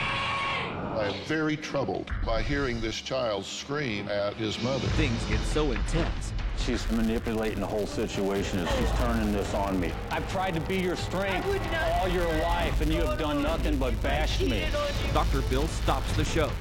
Leave! I am very troubled by hearing this child scream at his mother. Things get so intense she's manipulating the whole situation. She's turning this on me. I've tried to be your strength all your life, and you have done nothing but bash me. Dr. Phil stops the show.